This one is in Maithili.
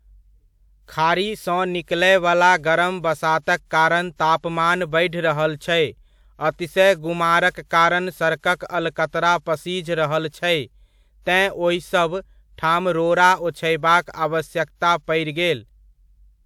खाड़ी सँ निकलयवला गरम बसातक कारण तापमान बढि रहल छै, अतिशय गुमारक कारण सड़कक अलकतरा पसिझ रहल छै तेँ ओहिसभ ठाम रोड़ा ओछयबाक आवश्यकता पड़ि गेल।